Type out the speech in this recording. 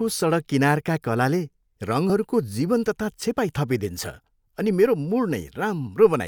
सडक किनारका कलाले रङहरूको जीवन्तता छेपाइ थपिदिन्छ अनि मेरो मुड नै राम्रो